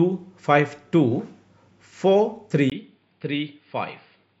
two five two four three three five